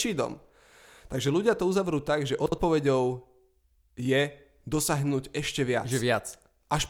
dom. Takže ľudia to uzavrú tak, že odpoveďou je dosahnuť ešte viac. Že viac. Až